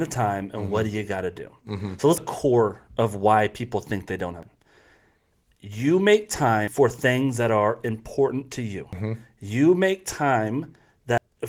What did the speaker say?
the time and mm-hmm. what do you got to do? Mm-hmm. So let's core of why people think they don't have time you make time for things that are important to you. Mm-hmm. You make time that